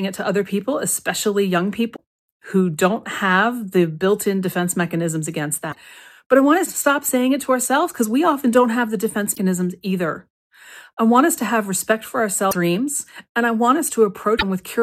it to other people, especially young people who don't have the built in defense mechanisms against But I want us to stop saying it to ourselves because we often don't have the defense mechanisms either. I want us to have respect for ourselves dreams, and I want us to approach them with